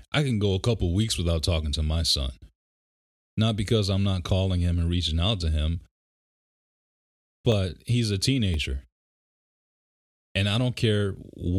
I can go a couple weeks without talking to my son. Not because I'm not calling him and reaching out to him, but he's a teenager. And I don't care when